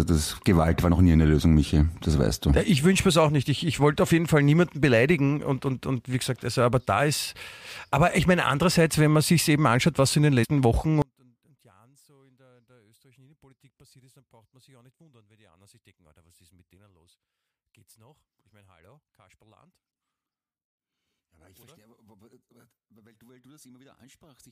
das, Gewalt war noch nie eine Lösung, Michi, das weißt du. Ich wünsche mir es auch nicht. Ich, ich wollte auf jeden Fall niemanden beleidigen und, und, und wie gesagt, also, aber da ist, aber ich meine, andererseits, wenn man sich eben anschaut, was in den letzten Wochen und, und, und Jahren so in der, in der österreichischen Innenpolitik passiert ist, dann braucht man sich auch nicht wundern, wenn die anderen sich denken, Alter, was ist mit denen los? Geht's noch? Ich meine, hallo, Kasperland? Ja, aber ich Oder? verstehe, weil du, weil du das immer wieder ansprachst, ich